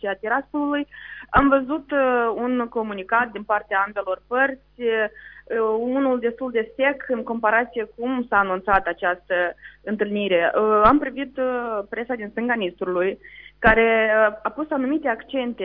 și a Tiraspolului. Uh, am văzut uh, un comunicat din partea ambelor părți, uh, unul destul de sec în comparație cu cum s-a anunțat această întâlnire. Uh, am privit presa din stânga Nistrului, care a pus anumite accente